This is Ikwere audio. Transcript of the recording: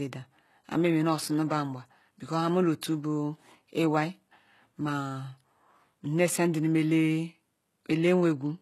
nosunu bah angba angba mah not tu bu iwai mah nne ser dini meh le elenwegwu